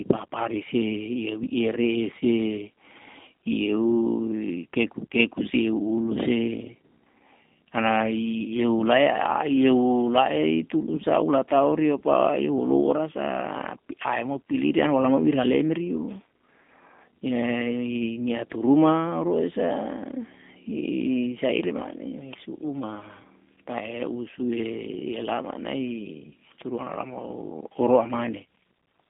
i papari se i re'e se i keku keku si ulu se ana i ehu lae i tulu sa u latau riopa i hulou orasa ae mo pilire an olama wira le'e merio. nia turuma oro esa i sae ire mane su'uma ta'e usu'e i helama nai turuna olama u oro amane.